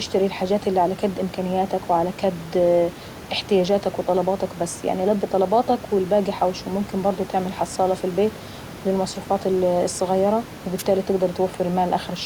تشتري الحاجات اللي على كدا امكانياتك واللي على كدا طلباتك. ممكن برضه تعمل حصالة في البيت للمصروفات الظغيرة وبالتالي ممكن اتوفر مال لاخر